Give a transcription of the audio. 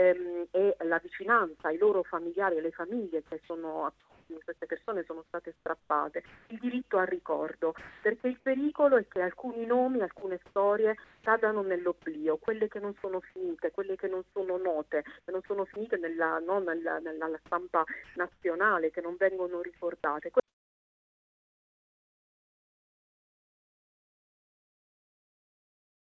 ehm, e la vicinanza ai loro familiari e alle famiglie sono, a cui queste persone sono state strappate il diritto al ricordo perché il pericolo è che alcuni nomi alcune storie cadano nell'oblio quelle che non sono finite quelle che non sono note che non sono finite nel nella, non nella, nella, stampa nazionale, che non vengono ricordate. Questo